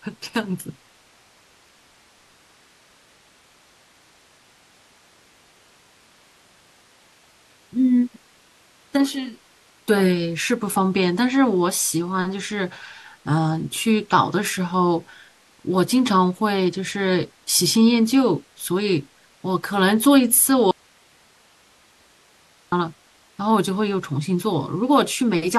这样子。嗯，但是，对，是不方便。但是我喜欢就是，嗯、去搞的时候，我经常会就是喜新厌旧，所以我可能做一次，我了，然后我就会又重新做。如果去美甲